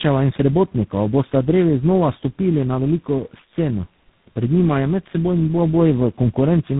in Srebotnikova bosta drevi znova stopili na veliko sceno, pred njima je medsebojni dvoboj v konkurenci